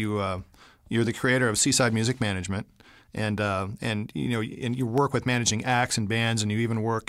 you uh, you're the creator of Seaside Music Management, and uh, and you know, and you work with managing acts and bands, and you even work